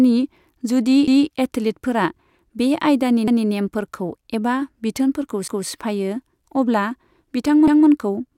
जुदि एथलीटफोरा बे आयदानि नेमफोरखौ एबा बिथोनफोरखौ सिफायो, अब्ला बिथांमोनखौ